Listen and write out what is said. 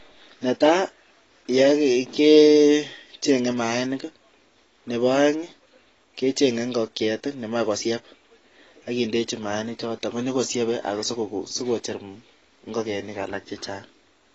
Netai kecheng'e maainik nebo oeng kecheng'e ngokiet nemoche kosieb ak indechi maanichoto konyokosiebe asikocher ngokenik alak che chang.